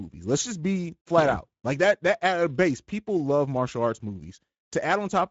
movies. Let's just be flat yeah. out. Like that, that at a base, people love martial arts movies. To add on top